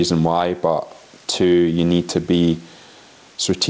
reason why, but two, you need to be